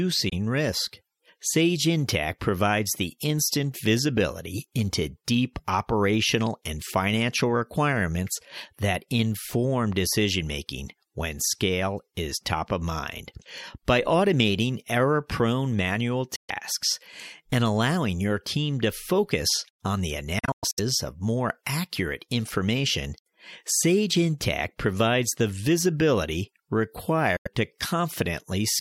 reducing risk? Sage Intacct provides the instant visibility into deep operational and financial requirements that inform decision making when scale is top of mind. By automating error prone manual tasks and allowing your team to focus on the analysis of more accurate information, Sage Intacct provides the visibility required to confidently